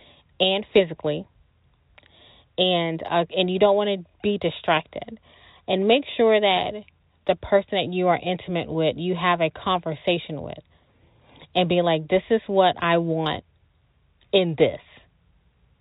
and physically. And uh, and you don't want to be distracted. And make sure that the person that you are intimate with, you have a conversation with and be like, "This is what I want in this."